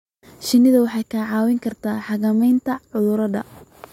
Shinnidu waxay kaa caawin kartaa xakamaynta cudurrada.